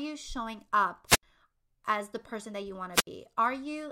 you showing up as the person that you want to be are you